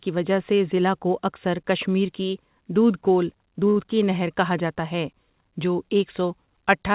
کی وجہ سے ضلع کو اکثر کشمیر کی دۄدٕ کۄل دودھ کی نہر کہا جاتا ہے جو ایک سو اٹھارہ